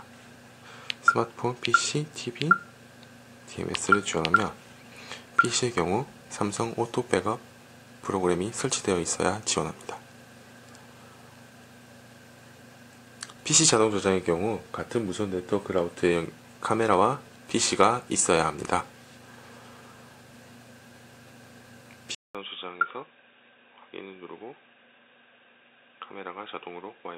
스마트폰, PC, TV, DMS를 지원하며 PC의 경우 삼성 오토 백업 프로그램이 설치되어 있어야 지원합니다. PC 자동 저장의 경우 같은 무선 네트워크 라우트의 카메라와 PC가 있어야 합니다. PC 자동 저장에서 확인을 누르고 카메라가 자동으로